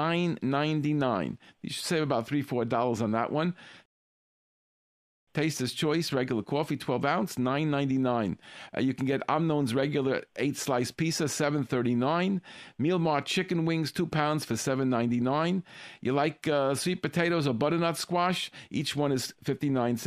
$9.99. You should save about three, four dollars on that one. Taster's Choice regular coffee, 12 ounce, $9.99. Uh, you can get Unknown's regular eight slice pizza, $7.39. Meal Mart chicken wings, two pounds for $7.99. You like uh, sweet potatoes or butternut squash? Each one is 59